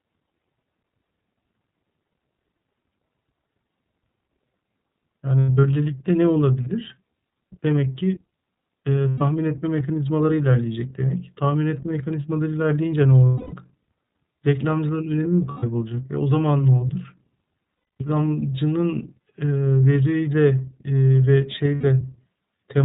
Yani böylelikle ne olabilir? Demek ki e, tahmin etme mekanizmaları ilerleyecek demek. Tahmin etme mekanizmaları ilerleyince ne olacak? Reklamcıların önemi mi kaybolacak? E, o zaman ne olur? Reklamcının e, veriyle e, ve şeyle